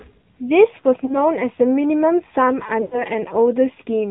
this was known as the Minimum Sum under an older scheme